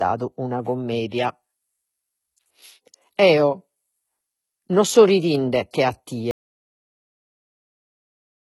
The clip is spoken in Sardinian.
una cumedia. Eo no so ridinde che a tie,